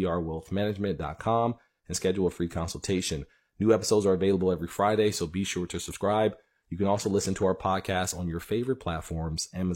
www.abrwealthmanagement.com and schedule a free consultation. New episodes are available every Friday, so be sure to subscribe. You can also listen to our podcast on your favorite platforms